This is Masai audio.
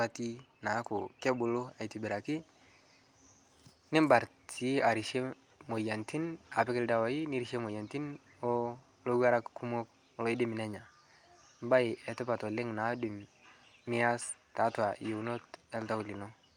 supatii naaku kebuluu aitibirakii nimbart sii arishie moyanitin apik ldawai nirishoe moyanitin oo lowarak kumoo loidim nenyaa mbai etipat oleng naidim niaz taatu iyeunot ee ltau lino